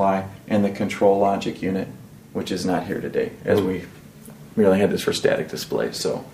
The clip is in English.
and the control logic unit, which is not here today as mm-hmm. we Merely had this for static display, so